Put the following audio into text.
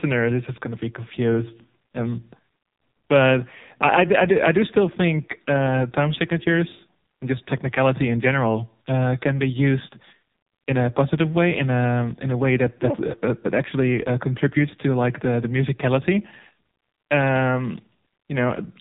listener is just going to be confused and but I, I, I, do, I do still think uh, time signatures and just technicality in general uh, can be used in a positive way in a in a way that that, uh, that actually uh, contributes to like the the musicality um, you know